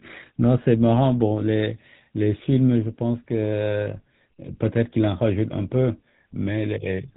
Non, c'est marrant. Bon, les, les films, je pense que euh, peut-être qu'il en rajoute un peu, mais les,